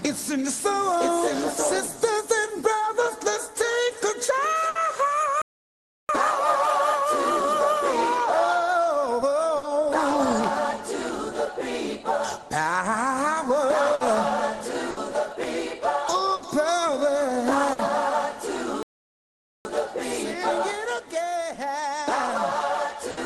It's in your soul. It's in your soul. Sisters and brothers, let's take a charge. Power to the people. Power to the people. Power. power to the people. Oh, power.